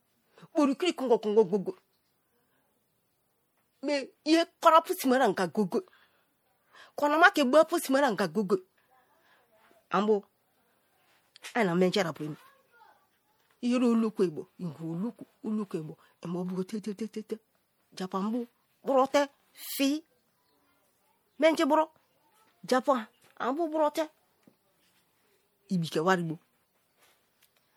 bori kiri kongo kongo goye goye mie ye pkra pu sime aranga goye, kanama ke bo apu sime aranga goye goye ani bu ayi na menji apu emi iyeri olokue ingibo oloku olokue kuma inbio poko tia tia tia tia tia japu amu buro te fi menji buro japu anbu buro te ibu ke wari bo